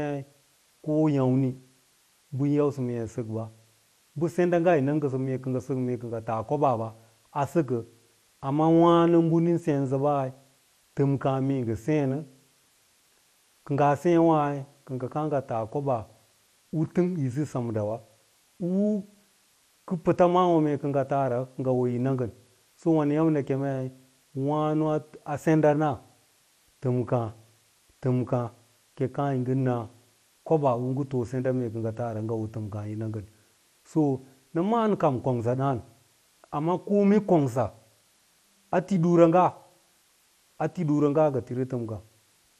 ko yàmni bɚ yin yausɚ mee yi sɚk ɓa, bɚ senda inga yina ngɚ sɚ mee kɚ ngɚ sɚk a mee kɚ ngɚ taa koɓaaɓa a sɚkɚ, amma mara bɚ nɚn sɚn sɚɓni tɚmkà mee ngɚ sêênɚ kɚ ngan sêê wai kɚ ngɚ kàà ngɚ taa koɓaa u tɚngre lisi semrawa, u ngɚ pɚta ma’awo kɚ ngɚ taarawa kɚ ngɚ hoo yi na ngan, so wà nɚr yau nɚ kemei wànoa senɗana tɚmka, tɚmkà ki yi kàà yi ngɚ koɓaa u ngɚ too senda kɚ ngɚ kàà ngɚ taarawa ngɚ hoo tɚmkà yi na ngɚn, so nɚ ma’an kam kongsa ɗaàn amma kome kongsa a ti nra nga, ati ɗura nga ngɚ tiri tɚmka,